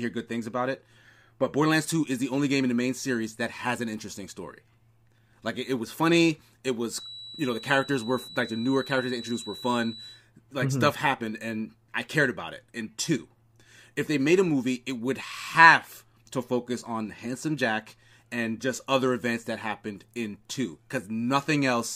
hear good things about it. But Borderlands 2 is the only game in the main series that has an interesting story. Like, it, it was funny. It was, you know, the characters were, like, the newer characters they introduced were fun. Like, mm-hmm. stuff happened, and I cared about it. And 2, if they made a movie, it would have to focus on Handsome Jack and just other events that happened in 2, because nothing else